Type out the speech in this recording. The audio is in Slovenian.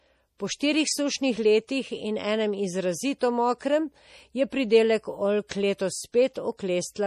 Po štirih sušnih letih in enem izrazito mokrem je pridelek oljk letos spet oklestila